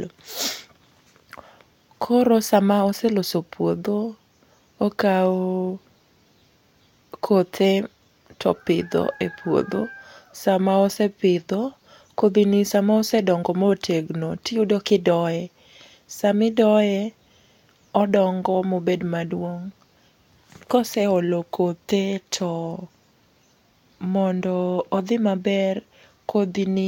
Koro sama oseloso puodho, okaw kothe to opidho e puodho, sama osepidho, kodhi ni sama osedongo motegno tiyudo kidoye. Samidoye odongo mobed maduong', kose olo kothe to, mondo odhi maber, kodhi ni